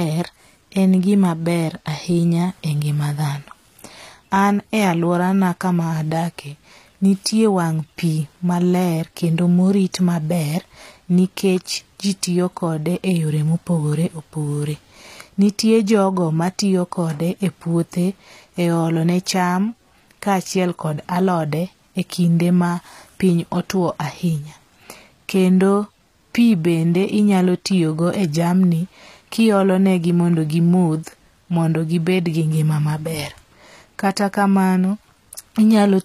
en gimaber ahinya engima dhano. An e aluora na kama adake nitie wang' pi maler kendo morit maber nikech ji tiyokode e yore mopogore opogore. Nitie jogo matiyokode e puothe, e olone cham ka achiel kod alode e kinde ma piny otuo ahinya. Kendo pi bende inyalo tiyogo e jamni kiolonegi mondo gimodh mondo gibed gi ngima maber. Kata kamano inyalo